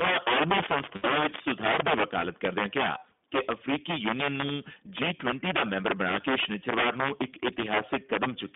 ਉਹਨਾਂ ਆਲਮੀ ਸੰਸਥਾਵਾਂ ਵਿੱਚ ਸੁਧਾਰ ਦੀ ਵਕਾਲਤ ਕਰਦਿਆਂ ਕਿਹਾ ਕਿ ਅਫਰੀਕੀ ਯੂਨੀਅਨ ਨੂੰ G20 ਦਾ ਮੈਂਬਰ ਬਣਾ ਕੇ ਸ਼ਨੀਚਰਵਾਰ ਨੂੰ ਇੱਕ ਇਤਿਹਾਸਿਕ ਕਦਮ ਚੁੱਕਿਆ